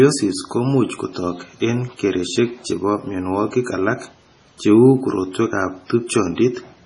Scoliosis ko much kotok eng' kereshek chebo mianwogik alak, che u korotwekab tupchondit